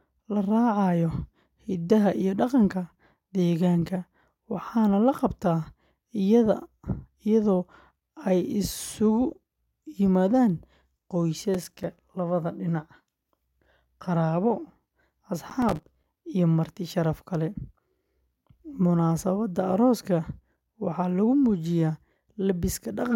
la raacayo hidaha iyo dhaqanka deegaanka, waxaana la qabtaa iyadoo ay isugu yimaadaan qoysaska labada dhinac, qaraabo, asxaab iyo marti sharaf kale. Munaasabadda arooska waxaa lagu muujiyaa labiska